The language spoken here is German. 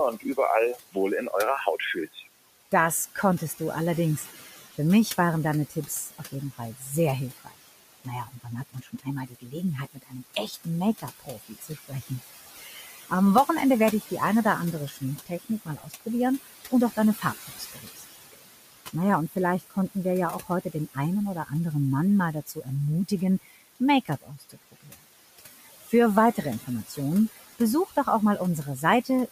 und überall wohl in eurer Haut fühlt. Das konntest du allerdings. Für mich waren deine Tipps auf jeden Fall sehr hilfreich. Naja, und wann hat man schon einmal die Gelegenheit, mit einem echten Make-up-Profi zu sprechen? Am Wochenende werde ich die ein oder andere Schminktechnik mal ausprobieren und auch deine Farbtipps berücksichtigen. Naja, und vielleicht konnten wir ja auch heute den einen oder anderen Mann mal dazu ermutigen, Make-up auszuprobieren. Für weitere Informationen besucht doch auch mal unsere Seite